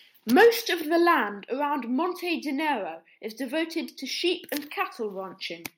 Most of the land around Monte Dinero is devoted to sheep and cattle ranching.